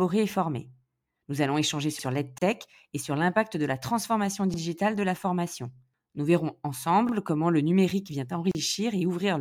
et former. Nous allons échanger sur l'EdTech et sur l'impact de la transformation digitale de la formation. Nous verrons ensemble comment le numérique vient enrichir et ouvrir